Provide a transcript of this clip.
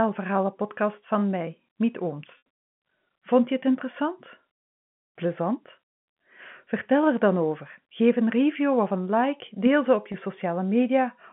taalverhalen podcast van mij, Miet Ooms. Vond je het interessant? Plezant? Vertel er dan over. Geef een review of een like, deel ze op je sociale media